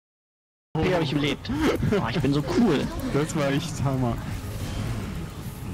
HP habe ich überlebt. Oh, ich bin so cool. Das war echt Hammer.